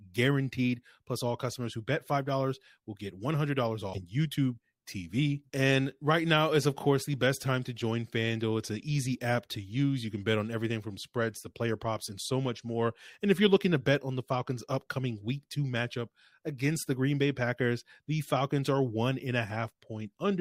guaranteed. Plus, all customers who bet $5 will get $100 off and YouTube TV. And right now is, of course, the best time to join FanDuel. It's an easy app to use. You can bet on everything from spreads to player props and so much more. And if you're looking to bet on the Falcons' upcoming week two matchup against the Green Bay Packers, the Falcons are one and a half point